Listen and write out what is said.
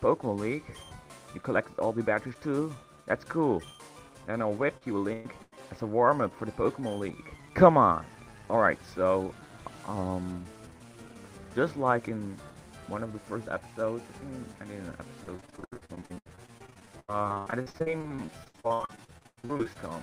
Pokemon League? You collected all the badges too? That's cool. And I'll whip you, Link, as a warm-up for the Pokemon League. Come on! Alright, so, um, just like in one of the first episodes, I think I did an episode 3 or something, uh, at the same spot, Groose comes,